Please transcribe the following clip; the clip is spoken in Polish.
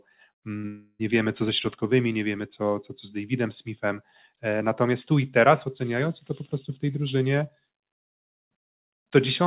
Mm, nie wiemy, co ze środkowymi, nie wiemy, co, co, co z Davidem Smithem. E, natomiast tu i teraz oceniając, to po prostu w tej drużynie to dziesiąte